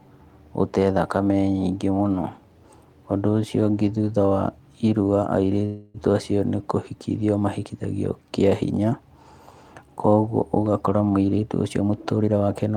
gũte thakame nyingĩ mũno. Ũndũ ũcio ũngĩ thũtha wa irua airĩtu acio nĩ kũhikithio mahikithagio kĩa hinya kwoguo ũgakora mũirĩtu ũcio mũtũrĩre wake nĩ